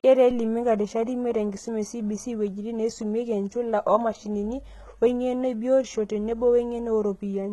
Keeta Elimika irishat imiet, enkisuma eCBC, wejitin neisumieki, enchula oomashinini, weng'eno ebiotisho, tenebo weng'eno ooropiyani.